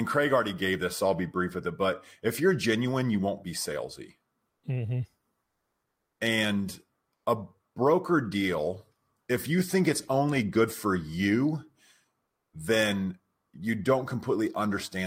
Craig already gave this, so I'll be brief with it, but if you're genuine, you won't be salesy. Mm-hmm. And a broker deal, if you think it's only good for you, then you don't completely understand